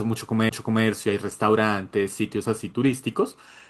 mucho comercio, hay restaurantes, sitios así turísticos.